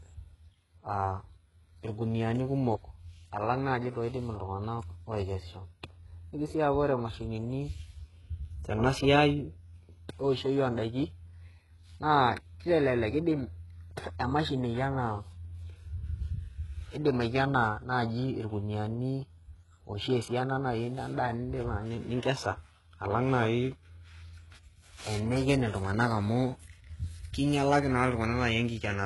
aa irkuniani kumok alang naji iloidim iltunganak oikesisho. Nitoki sii aku ore emashinini tena siai oshio ondaikin naa kitelelek , kidim emashini aikena, aikena , kidim aikena naji irkuniani oshi esiana endaa naji ninkesa alang nai teniken iltunganak amu kinyialaki naji itunganak naji enkikenata